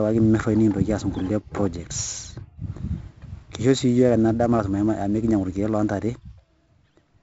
aku ekimir nikintoki aas inkulie projects. Kisho si yiok enadaa mataas amu enkinyang'u irkeek lontare.